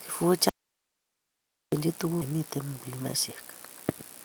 kifuja kibunji tuguk mito milimesheck